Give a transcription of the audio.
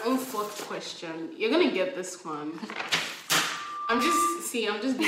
own fourth question. You're gonna get this one. I'm just see. I'm just